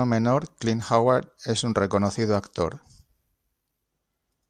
menor, Clint Howard, es un reconocido actor.